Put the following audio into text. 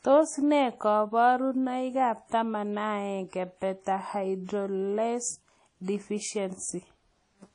Tos nee kobunoikab 11 beta hydroxylase deficiency?